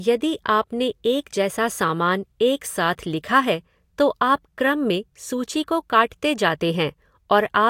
यदि आपने एक जैसा सामान एक साथ लिखा है, तो आप क्रम में सूची को काटते जाते हैं और